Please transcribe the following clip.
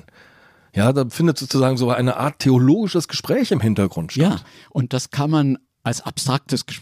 Ja, da findet sozusagen so eine Art theologisches Gespräch im Hintergrund statt. Ja, und das kann man als abstraktes